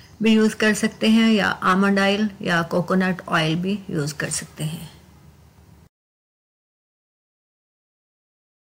भी यूज़ कर सकते हैं या आमंड ऑयल या कोकोनट ऑयल भी यूज़ कर सकते हैं